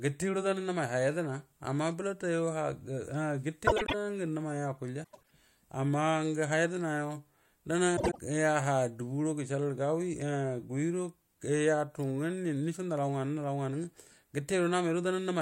gətedo dan nəmai ha yadəna amma bəlafago ha gətedo danə ngə nəmai akulya amma ha yadənago dana ha duburo gushaldu guhido gafu nga nin ndasho nəlan ng anə nəfau ngahə nga gətero namai do dan nəmaya